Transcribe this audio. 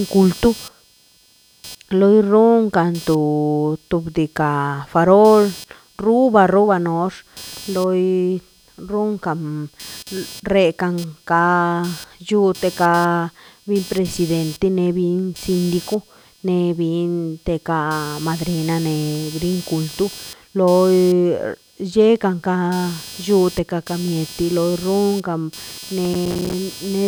kulto loi ronkanto o tobdeka farol ruba roba nox loi runkan rekan chuteka li presidente ne bin sindiko ne binteka madrina ne grunkultu loi llekankan llutekakan mieti loi ronkan ne